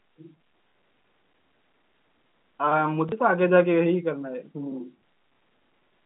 आ, मुझे तो आगे जाके यही करना है हम्म,